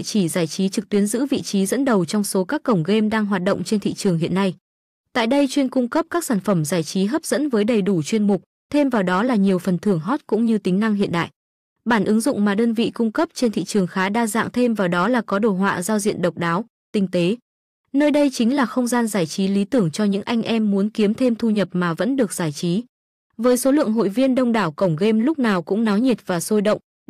chỉ giải trí trực tuyến giữ vị trí dẫn đầu trong số các cổng game đang hoạt động trên thị trường hiện nay. Tại đây chuyên cung cấp các sản phẩm giải trí hấp dẫn với đầy đủ chuyên mục, thêm vào đó là nhiều phần thưởng hot cũng như tính năng hiện đại. Bản ứng dụng mà đơn vị cung cấp trên thị trường khá đa dạng thêm vào đó là có đồ họa giao diện độc đáo, tinh tế. Nơi đây chính là không gian giải trí lý tưởng cho những anh em muốn kiếm thêm thu nhập mà vẫn được giải trí. Với số lượng hội viên đông đảo cổng game lúc nào cũng náo nhiệt và sôi động,